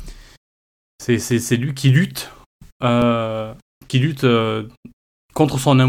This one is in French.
C'est lui qui lutte, qui lutte contre son